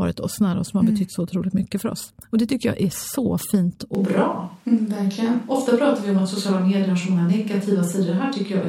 varit oss nära och som har mm. betytt så otroligt mycket för oss. Och Det tycker jag är så fint och bra. Mm, verkligen. Ofta pratar vi om att sociala medier har så många negativa sidor. Det här tycker jag är